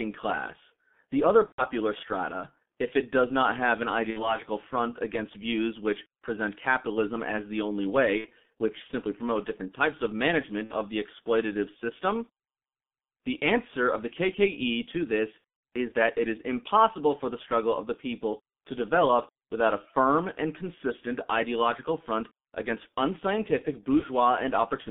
class, the other popular strata, if it does not have an ideological front against views which present capitalism as the only way, which simply promote different types of management of the exploitative system? The answer of the KKE to this is that it is impossible for the struggle of the people to develop without a firm and consistent ideological front against unscientific bourgeois and opportunist